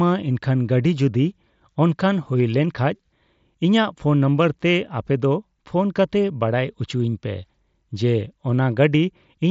ᱢᱟ ᱮᱱᱠᱷᱟᱱ ᱜᱟᱹᱰᱤ ᱡᱚᱫᱤ ᱚᱱᱠᱟ ᱦᱩᱭ ᱞᱮᱱᱠᱷᱟᱡ ᱤᱧᱟᱜ ᱯᱷᱚᱱ ᱱᱚᱢᱵᱚᱨ ᱛᱮ ᱟᱯᱮᱫᱚ ᱯᱷᱚᱱ ᱠᱟᱛᱮᱜ ᱵᱟᱲᱟᱭ ᱩᱪᱩᱭᱤᱧ ᱯᱮ ᱡᱮ ᱚᱱᱟ ᱜᱟᱹᱰᱤ